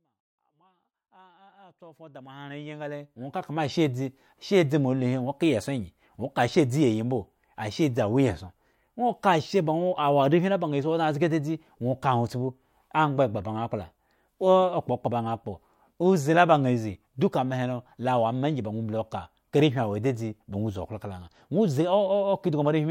moa tso foda mo he ren ayi nga le ŋwo ka kama asheadzi asheadzi moaluhi ŋwo ka iyieson angyi ŋwo ka asheadzi iyiayi mbo asheadzi awo iyieson ŋwo ka asheba ŋwo awo ada shine si odŋe dzadzi ŋwo kaŋha tspu agbo egba ba kpla okpokpo baŋha kpo uzi laba ŋha zi duka amahe do lo awo ama angyi ba ŋwo mbli oka ka arehwin nwo dzadzi ba ŋwo zi oklo kala ŋha ŋwo zi ka idhgu moarehwin